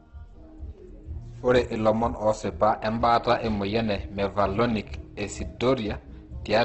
Ore ilomon osipa embaata emoyian e mevalonic aciduria tiatua